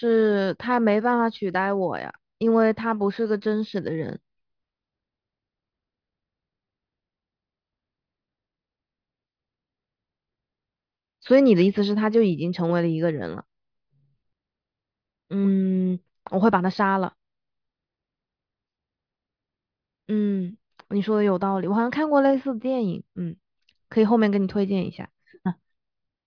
是他没办法取代我呀，因为他不是个真实的人。所以你的意思是，他就已经成为了一个人了？嗯，我会把他杀了。嗯，你说的有道理，我好像看过类似的电影，嗯，可以后面给你推荐一下。